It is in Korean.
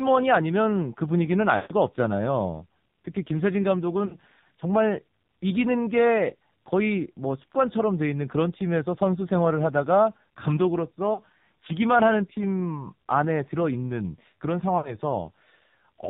팀원이 아니면 그 분위기는 알 수가 없잖아요. 특히 김세진 감독은 정말 이기는 게 거의 뭐 습관처럼 돼 있는 그런 팀에서 선수 생활을 하다가 감독으로서 지기만 하는 팀 안에 들어 있는 그런 상황에서